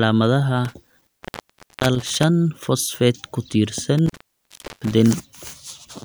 calaamadaha shan' fosfate ku tiirsan suuxdin?